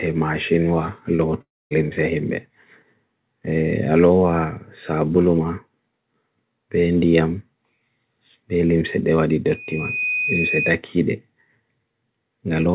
washing machine so bartan